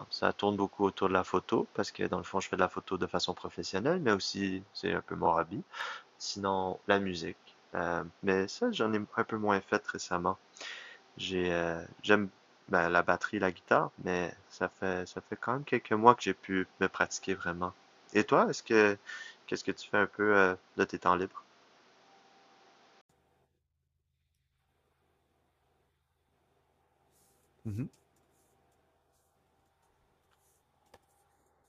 ça tourne beaucoup autour de la photo, parce que dans le fond, je fais de la photo de façon professionnelle, mais aussi, c'est un peu mon hobby. Sinon, la musique. Euh, mais ça, j'en ai un peu moins fait récemment. J'ai, euh, j'aime ben, la batterie, la guitare, mais ça fait, ça fait quand même quelques mois que j'ai pu me pratiquer vraiment. Et toi, est-ce que, qu'est-ce que tu fais un peu euh, de tes temps libres? Mhm,